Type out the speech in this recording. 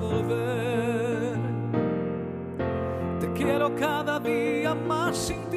volver quiero cada día más, sin ti